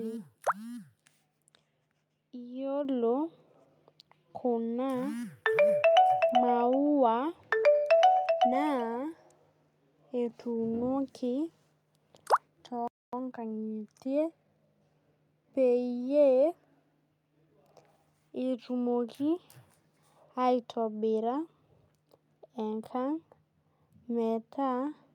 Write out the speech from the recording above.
Iyiolo kuna maua naa etunoki too nkang'itie peyie etumoki aitobira enkang'